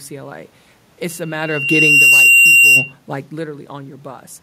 UCLA. It's a matter of getting the right people, like literally on your bus.